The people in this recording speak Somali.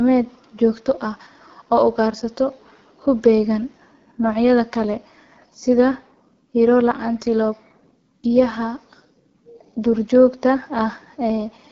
mameed jogto ah oo ugarsato ku began nocyada kale sitha antelope iyo xayawandha dur jogta ah ee